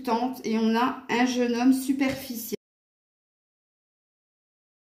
et on a un jeune homme superficiel,